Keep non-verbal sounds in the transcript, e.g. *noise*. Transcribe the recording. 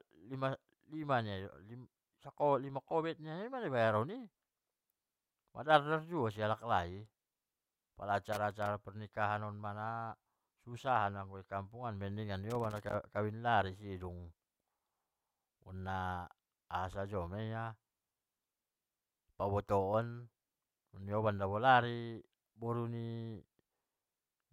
*hesitation* lima kobet nia in ma nagiot bayaron i, madar-dar juo si alak lai pala acara-acara sonon nasusahan doi mendingan oban kawin lari, sidung, na aha sajo maia pabotoon nadioban do akri boru ni